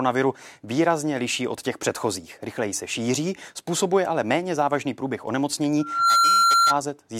koronaviru výrazně liší od těch předchozích. Rychleji se šíří, způsobuje ale méně závažný průběh onemocnění a umí obcházet